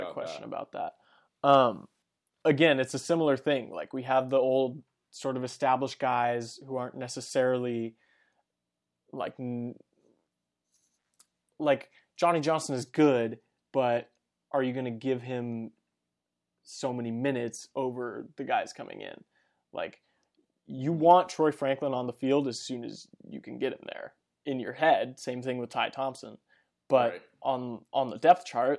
a question that. about that. Um, again, it's a similar thing. Like we have the old sort of established guys who aren't necessarily like like Johnny Johnson is good, but are you going to give him so many minutes over the guys coming in? Like you want Troy Franklin on the field as soon as you can get him there in your head. Same thing with Ty Thompson. But right. on on the depth chart,